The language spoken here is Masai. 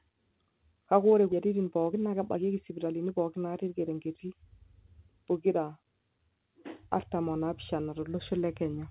kake ore moyiaritin pookin naa kebakieki isipitalini pookin natii irkerengeti pokira artam onapishana tolosho le kenya.